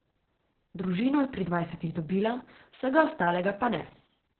Družino je pri dvajsetih dobila, vsega ostalega pa ne.